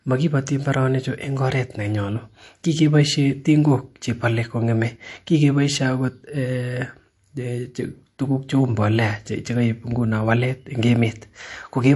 makibati mbarenichu eng oret nenyolu kikeboishe tingok chebolei kong'emei kikeboishe akot tukuk cheu mbolea chekaib nguno wallet eng emet ko